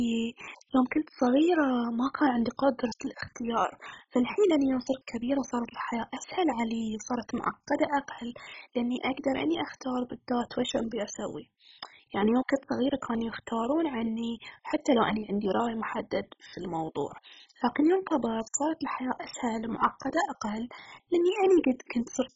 يوم كنت صغيرة، ما كان عندي قدرة الاختيار. فالحين أني صرت كبيرة، صارت الحياة اسهل عليي وصارت معقدة اقل لأني اقدر اني أختار بالذات ويش أبغي اسوي. يعني يوم كنت صغيرة كانوا يختارون عني حتى لو أني عندي راي محدد في الموضوع. لكن يوم كبرت صارت الحياة أسهل ومعقدة أقل لأني أني كنت- كنت صرت